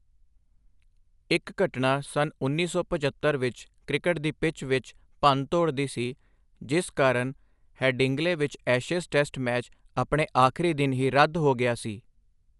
ਇੱਕ ਘਟਨਾ ਸੰਨ ਉੱਨੀ ਸੌ ਪਝੱਤਰ ਵਿੱਚ ਕ੍ਰਿਕਟ ਦੀ ਪਿੱਚ ਵਿੱਚ ਭੰਨਤੋੜ ਦੀ ਸੀ, ਜਿਸ ਕਾਰਨ ਹੈਡਿੰਗਲੇ ਵਿੱਚ ਐਸ਼ੇਜ਼ ਟੈਸਟ ਮੈਚ ਆਪਣੇ ਆਖਰੀ ਦਿਨ ਹੀ ਰੱਦ ਹੋ ਗਿਆ ਸੀ।